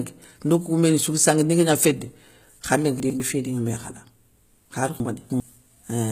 lénki ndo koukou mbéni souga sanga ndi ga gna fédé, khar lénki ndi fini ŋa mé khala, khar khoumbéné heinnnn